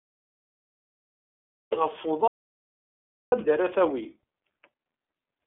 ɣef uḍar, anda ara t-tawi.